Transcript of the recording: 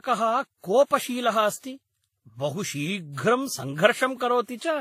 कोपशीलः अस्ति, बहु शीघ्रं सङ्घर्षं करोति च।